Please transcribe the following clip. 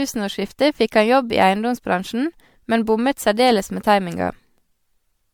tusenårsskiftet fikk han jobb i eiendomsbransjen - men bommet særdeles med timinga.